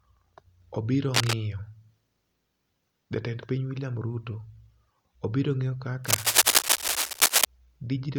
obiro ng'iyo. Jatend piny Wiliam Ruto obiro ng'iyo kaka Digital